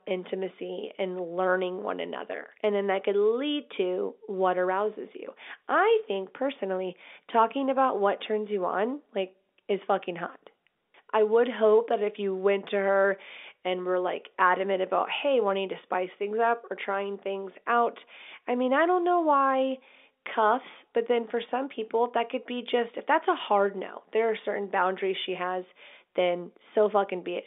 intimacy and learning one another. And then that could lead to what arouses you. I think personally, talking about what turns you on, like, is fucking hot. I would hope that if you went to her and were like adamant about, hey, wanting to spice things up or trying things out, I mean, I don't know why cuffs. But then for some people, that could be just if that's a hard no, there are certain boundaries she has, then so fucking be it.